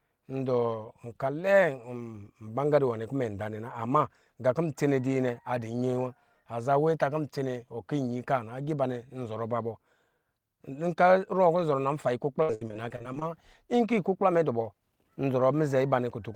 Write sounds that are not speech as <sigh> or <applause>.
ndu nka lɛɛ nbangeri nwa nɛ kɔ mɛn da na ama nwan kɔ mɛ tsene wanɛ du yi nɛ adɔ nyee wa aza wee takɔ ntsene ɔk a inyi ka wana, agalba nɛ ndu zɔrɔ ba bɔ, <hesitation> ruwɔ kɔ nɔɔ rɔn iba na afa na ikuke la azaa imɛ na kɛ na ama nkɔ ikukpla adubɔ nzɔrɔ mizɛ ibanɛ